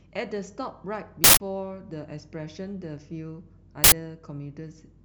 at the stop right before the expression the few other commuters